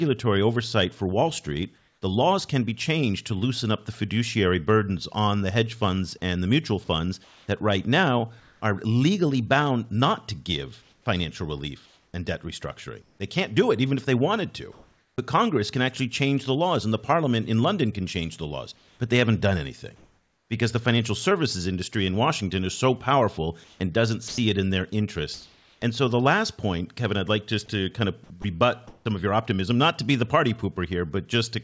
regulatory oversight for Wall Street. The laws can be changed to loosen up the fiduciary burdens on the hedge funds and the mutual funds that right now are legally bound not to give financial relief and debt restructuring. They can't do it, even if they wanted to. But Congress can actually change the laws, and the Parliament in London can change the laws, but they haven't done anything because the financial services industry in Washington is so powerful and doesn't see it in their interest. And so the last point, Kevin, I'd like just to kind of rebut some of your optimism, not to be the party pooper here, but just to